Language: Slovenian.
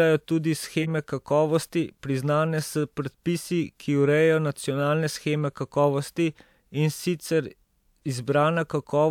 tudi sheme kakovosti, priznane s predpisi, ki urejajo nacionalne sheme kakovosti, in sicer izbrana kakovost